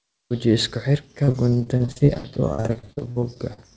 Guji isku xirka guntan si aad u aragto bogga